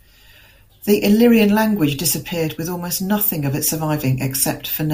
The Illyrian language disappeared, with almost nothing of it surviving, except for